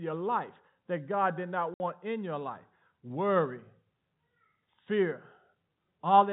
your life that God did not want in your life worry, fear, all